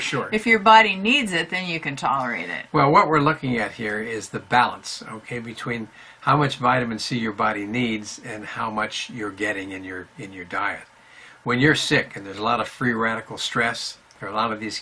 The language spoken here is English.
sure. if your body needs it, then you can tolerate it. Well, what we're looking at here is the balance, okay, between how much vitamin C your body needs and how much you're getting in your in your diet. When you're sick and there's a lot of free radical stress there are a lot of these